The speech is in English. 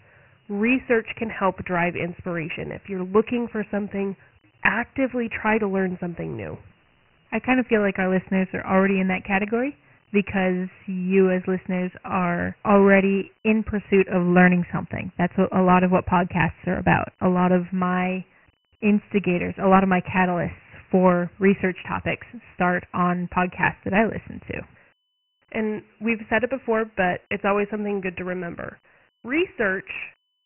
Research can help drive inspiration. If you're looking for something, actively try to learn something new. I kind of feel like our listeners are already in that category because you, as listeners, are already in pursuit of learning something. That's a lot of what podcasts are about. A lot of my instigators, a lot of my catalysts for research topics start on podcasts that I listen to. And we've said it before, but it's always something good to remember. Research